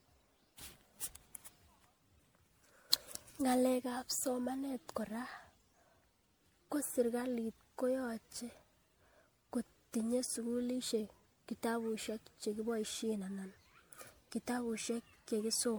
ng'alek ab somanet kora ko serkalit koyoche kotinye sugulisiek kitabusiek chekiboisien anan kitabusiek chekisomoni